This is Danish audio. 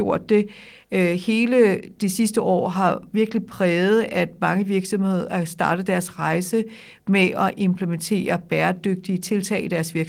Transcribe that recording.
gjort det. Øh, hele det sidste år har virkelig præget, at mange virksomheder har startet deres rejse med at implementere bæredygtige tiltag i deres